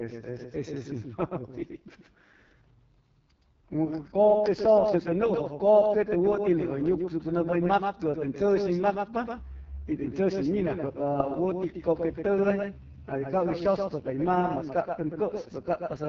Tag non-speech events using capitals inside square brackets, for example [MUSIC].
[HESITATION] kʉque sʉse te nʉjʉb kʉque te wʉti nʉjʉ hʉy nucsucʉnapa nʉcspa hʉy macʉ ten chʉshi hʉy macpa y ten chʉshi hʉy minajpa ca wʉti kʉquetʉgay a cap hʉy shʉspa cay mamais cap tʉn cʉspa cap